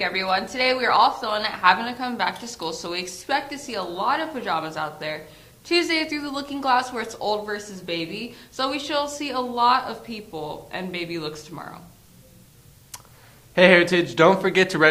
everyone. Today we are all feeling it, having to come back to school, so we expect to see a lot of pajamas out there. Tuesday through the looking glass where it's old versus baby, so we shall see a lot of people and baby looks tomorrow. Hey Heritage, don't forget to